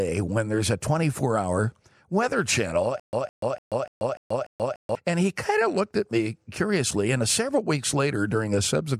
day when there's a 24 hour weather channel And he kind of looked at me curiously. And uh, several weeks later, during a subsequent